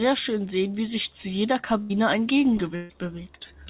sehr schön sehen, wie sich zu jeder Kabine ein Gegengewicht bewegt.